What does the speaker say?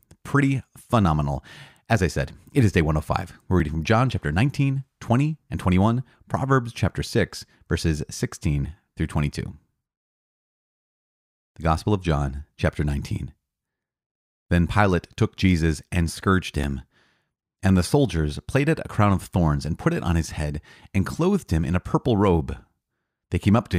pretty phenomenal. As I said, it is day 105. We're reading from John chapter 19, 20 and 21, Proverbs chapter 6, verses 16 through 22. The Gospel of John, chapter 19. Then Pilate took Jesus and scourged him. And the soldiers plaited a crown of thorns and put it on his head and clothed him in a purple robe. They came up to